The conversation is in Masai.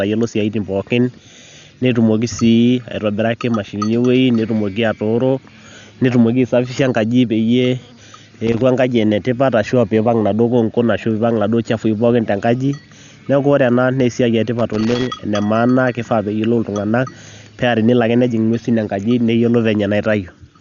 atayiolo isiaitin pookin, netumoki sii aitobiraki imashinini ewueji netumoki atooro, netumoki aisafisha enkaji peyie eeku enkaji ene tipat ashuu piipang' inaduo koonkon arashu piipang' iladuo chafui pookin te enkaji, neeku ore ena naa esiai etipat oleng' ene maana naa kifaa peeyiolou iltung'anak paa tenelo ake nejing' ng'eusin enkaji, neyiolo venye nitayu.